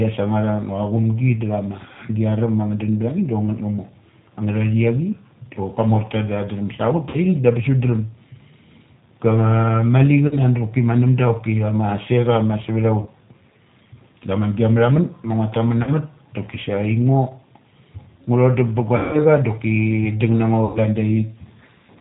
ia sangar auth achum gi da chama agia rum ma nga dun btha bge da chok bgeth nga mor anga tha tha chei dok amorta da than drem. Sa ut tai thik da nes ut drem. Kama maili chana doki manam da ma choki asekcha savth ut. Dama gia matha mun ma ngua tamn na ngeth da kisa aingo ngo thodum ba go seucha doki dung na ngo calan da ithik.